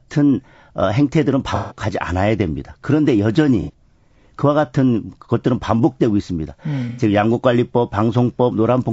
같은 어, 행태들은 반복하지 않아야 됩니다. 그런데 여전히 그와 같은 것들은 반복되고 있습니다. 음. 즉 양국관리법, 방송법,